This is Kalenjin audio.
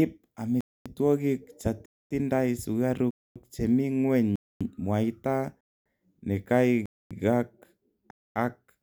iip ametwogik chatindai sugaruk chemii ngweny mwaita nekaigak ak